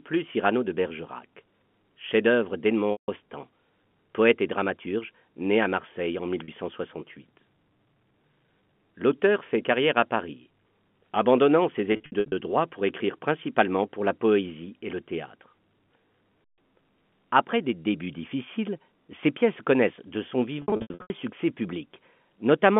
plus Cyrano de Bergerac, chef-d'œuvre d'Edmond Rostand, poète et dramaturge né à Marseille en 1868. L'auteur fait carrière à Paris, abandonnant ses études de droit pour écrire principalement pour la poésie et le théâtre. Après des débuts difficiles, ses pièces connaissent de son vivant de vrais succès publics, notamment